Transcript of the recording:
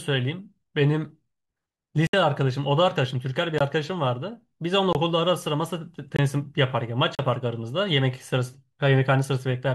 söyleyeyim. Benim lise arkadaşım, oda arkadaşım, Türker bir arkadaşım vardı. Biz onunla okulda ara sıra masa t- tenisi yaparken, maç yaparken aramızda yemek sırası, yemekhane sırası